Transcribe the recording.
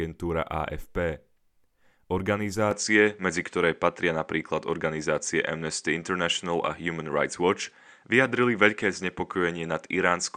agentúra AFP. Organizácie, medzi ktoré patria napríklad organizácie Amnesty International a Human Rights Watch, vyjadrili veľké znepokojenie nad iránskou